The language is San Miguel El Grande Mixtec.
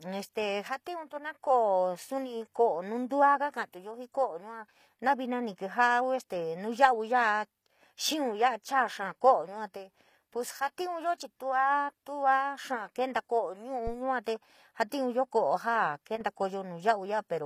Este jatiuntuna ko’o suni ko’o nundua kakatuyo jii ko’o yua na vina nii keeja’a nuyau’u ya’a xiun ya’a cháa xaa ko’o jaa kebta koyo nuu yaa’uu ya’a pero